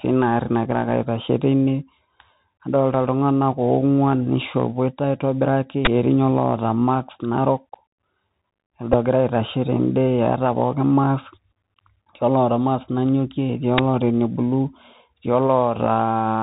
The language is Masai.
sii ina gari nagira aitashe tine nadolita iltunganak ogwan nishopote aitobiraki etii ninye oloota mask narok nelde ogira aitashe tende eeta pookin maks etii oloota makes nanyokie etii oloota eneblue ,etii oloota